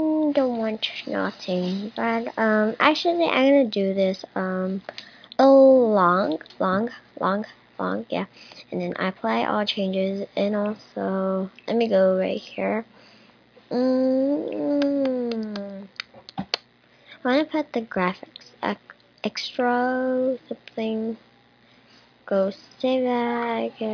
don't want nothing. But um, actually, I'm gonna do this um, a long, long, long, long, yeah. And then I apply all changes, and also let me go right here. Mm, I want to put the graphics extra something. Go save that, I